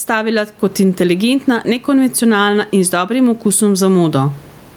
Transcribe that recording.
predstavila kot inteligentna, nekonvencionalna in z dobrim okusom za modo.